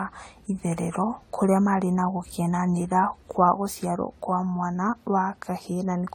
itherero kũrĩa marĩ na gũkenanĩra kwa gĩciarwo kwa mwana wa kahĩĩ, na nĩ